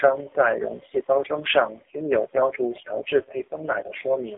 商在容器包装上均有标注调制配方奶的说明